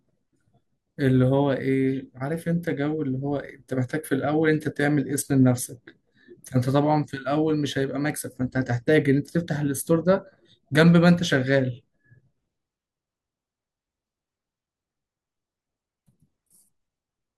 اللي هو إيه عارف أنت جو اللي هو إيه؟ أنت محتاج في الأول أنت تعمل اسم لنفسك انت طبعا في الاول مش هيبقى مكسب فانت هتحتاج ان انت تفتح الستور ده جنب ما انت شغال